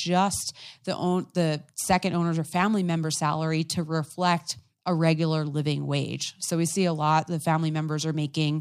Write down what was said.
adjust the own the second owner's or family member salary to reflect a regular living wage. So we see a lot the family members are making